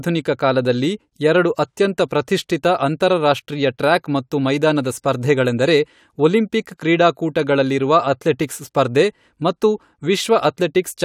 ಆಧುನಿಕ ಕಾಲದಲ್ಲಿ, ಎರಡು ಅತ್ಯಂತ ಪ್ರತಿಷ್ಠಿತ ಅಂತರರಾಷ್ಟ್ರೀಯ ಟ್ರ್ಯಾಕ್ ಮತ್ತು ಮೈದಾನದ ಸ್ಪರ್ಧೆಗಳೆಂದರೆ ಒಲಿಂಪಿಕ್ ಕ್ರೀಡಾಕೂಟಗಳಲ್ಲಿರುವ ಅಥ್ಲೆಟಿಕ್ಸ್ ಸ್ಪರ್ಧೆ ಮತ್ತು ವಿಶ್ವ ಅಥ್ಲೆಟಿಕ್ಸ್